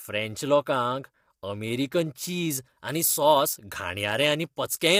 French लोकांक American चीज आनी सॉस घाणयारें आनी पचकेंय